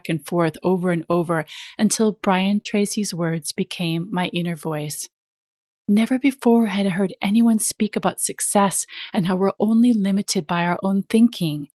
and forth over and over until Brian Tracy's words became my inner voice. Never before had I heard anyone speak about success and how we're only limited by our own thinking.